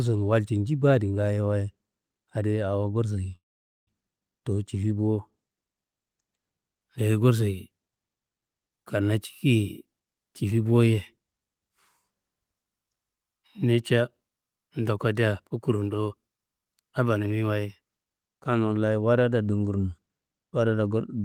walcu nji ba di ngayewaye, adi awo gusuyi tuwu cifi bo. Yeyi gusuyi kanna cifi ye, cifi bo- ye. Niyi ca ndoko dea kukurum do, abanumiwaye kannumlayi warada dugurno, warada